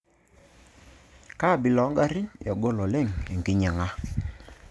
Kaa ambila oongarrin egol oleng' enkinyiang'a?